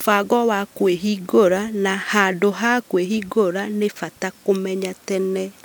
Mũbango wa kwĩhingũra na handũ ha kwĩhingũra nĩ bata kũmenya tene